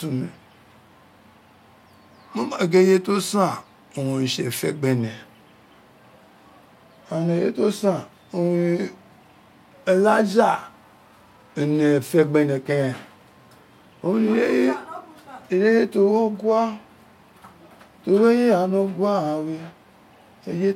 tun mi moma gin eye tosan oeun oritse fe gbe ne and eye ta san owun olaja ene fe gbe ne keren ireye to wo gha tiwo ri ye ghan ni ogua ghan we eye